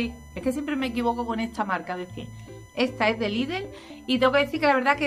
Sí, es que siempre me equivoco con esta marca de 100. Esta es de Lidl y tengo que decir que la verdad que